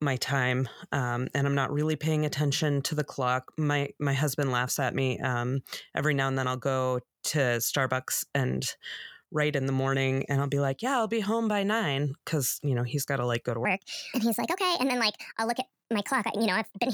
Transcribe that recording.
my time um, and I'm not really paying attention to the clock. My my husband laughs at me um, every now and then. I'll go to Starbucks and right in the morning and I'll be like, yeah, I'll be home by nine because you know he's got to like go to work, and he's like, okay, and then like I'll look at my clock you know i've been